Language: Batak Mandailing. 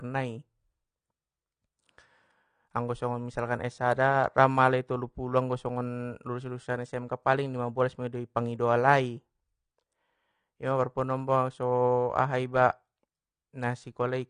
nai. Anggo songon misalkan es sada ra ma alai tolupulu anggo songon lulus lulusan smk paling limabolas maido i pangido alai, ima manombo so aha iba, nasikolai